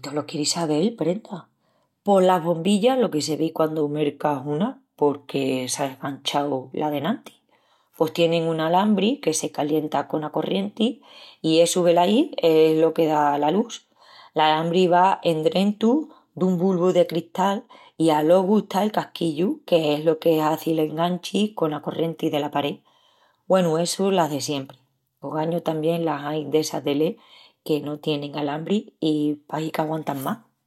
lo quieris sabel, prenda! Pos las bombillas lo que se vei quandu mercas una porque s'á eschangau la d'enantis. Pos tienin una alambri que se calienta cona corrienti i essu velaí es lo que da la lus. L'alambri va endrentu dun bulbu de cristal i alogu está el casquillu que es lo que hazi l'enganchi cona corrienti dela paré. Gúenu, essu las de siempri, qu'ogañu tamién las ain d'essas de LED que no tienin alambri i pahi qu'aguantan más.